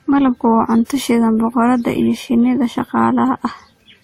Malabku waa cunto shinida boqorada iyo shinnida shaqaalaha ah.